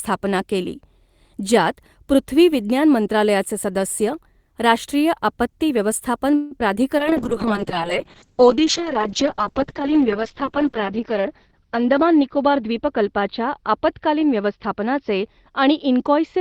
स्थापना केली, ज्यात पृथ्वी विज्ञान मंत्रालयाचे सदस्य, राष्ट्रीय आपत्ती व्यवस्थापन प्राधिकरण गृहमंत्रालय, ओदिशा राज्य आपत्कालीन व्यवस्थापन प्राधिकरण अंदमान निकोबार द्वीपकल्पाच्या आपत्कालीन व्यवस्थापनाचे आणि इनकाँईसचे